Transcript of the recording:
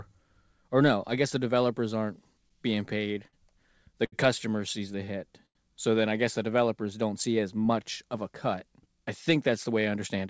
or no, I guess the developers aren't being paid. The customer sees the hit. So then I guess the developers don't see as much of a cut. I think that's the way I understand